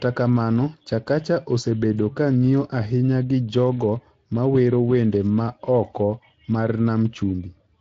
kamano, Chakacha osebedo ka ng’iyo ahinya gi jogo ma wero wende ma oko mar nam chumbi,